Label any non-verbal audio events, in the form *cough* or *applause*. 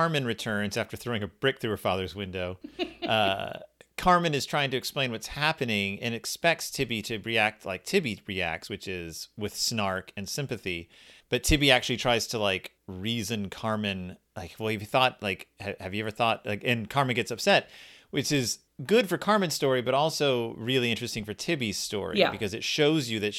Carmen returns after throwing a brick through her father's window, *laughs* uh, Carmen is trying to explain what's happening and expects Tibby to react like Tibby reacts, which is with snark and sympathy. But Tibby actually tries to like reason Carmen like well have you thought like ha- have you ever thought like and Carmen gets upset which is good for Carmen's story but also really interesting for Tibby's story yeah. because it shows you that